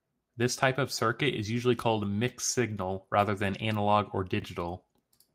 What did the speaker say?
This type of circuit is usually called "mixed signal" rather than analog or digital.